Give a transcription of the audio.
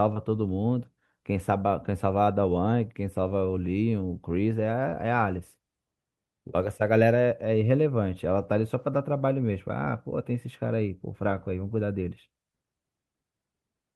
salva todo mundo. Quem salva, quem salva a Ada Wong, quem salva o Leon, o Chris, é, a- é a Alice. Logo, essa galera é, é irrelevante. Ela tá ali só pra dar trabalho mesmo. Ah, pô, tem esses caras aí, pô, fraco aí, vamos cuidar deles.